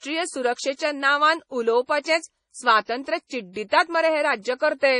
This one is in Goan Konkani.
सुरक्षेच्या नांवान उलोवपाचेंच स्वातंत्र्य चिड्डितात मरे हे राज्यकर्ते!